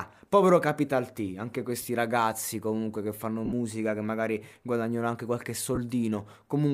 Povero Capital T, anche questi ragazzi comunque che fanno musica, che magari guadagnano anche qualche soldino, comunque